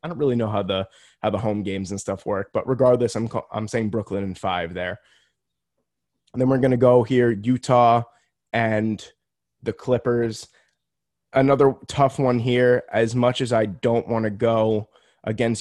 I don't really know how the how the home games and stuff work, but regardless, I'm I'm saying Brooklyn and five there. And then we're gonna go here Utah and the Clippers. Another tough one here. As much as I don't want to go against